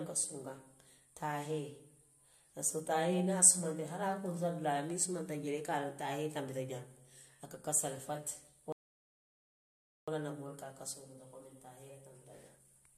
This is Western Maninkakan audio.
Mu ne ka sunkaŋ, taahee, parisek taahee niŋ a sumantaa aniŋ a kuntuta dulaa la niŋ i sumanta dulaa la i ka loŋ ne ko taahee le tanbita jaŋ na, a ka kasa le fati. Wo le ye atinna moolu ko a kakazoo muta komiŋ taahee tanbita.